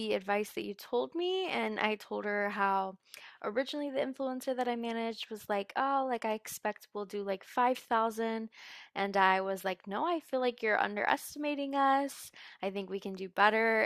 the advice that you told me, and I told her how originally the influencer that I managed was like, "Oh, like I expect we'll do like 5,000," And I was like, "No, I feel like you're underestimating us. I think we can do better."